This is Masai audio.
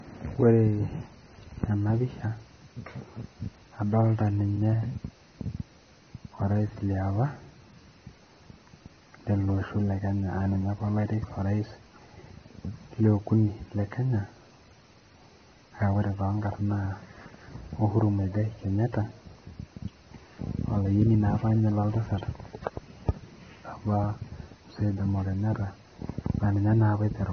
Ore ena pisha, adolita ninye orais liapa, lelo osho le Kenya aa ninye apa orais le okuni le Kenya aa ore too nkarn naa Uhuru Muigai Kenyatta, olayioni naa apa ninye lo oltasat apa msee Jomo Kenyatta aa ninye taa apa oiteru